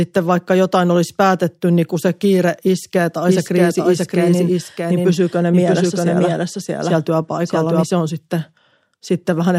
sitten vaikka jotain olisi päätetty, niin kun se kiire iskee tai se kriisi iskee, niin, niin pysyykö ne mielessä siellä, siellä työpaikalla, niin se on sitten, sitten vähän